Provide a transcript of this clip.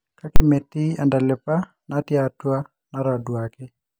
kake metii intalipa natii atua nataduaki